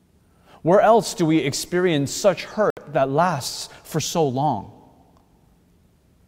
Where else do we experience such hurt that lasts for so long?